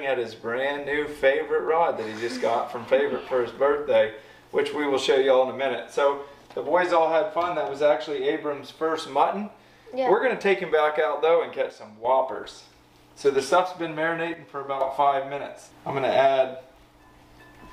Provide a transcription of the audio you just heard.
at his brand new favorite rod that he just got from Favorite for his birthday, which we will show you all in a minute. So the boys all had fun. That was actually Abram's first mutton. Yeah. We're going to take him back out, though, and catch some whoppers. So the stuff's been marinating for about five minutes. I'm gonna add